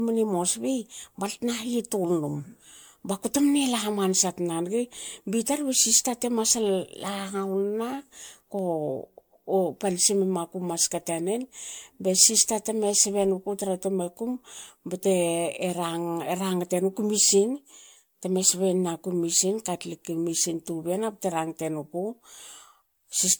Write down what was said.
mini mosbi baltna hitul num," bakute men la hamansa tna nigi, bitar bre sista te masal ha hanna ko palsi memaku maska tanen be sista teme sbe nuku tra toa makum. bte e rangte nuku i mission teme sbe nen aku mission katlik i mission i tubeana bte rangte nuku sista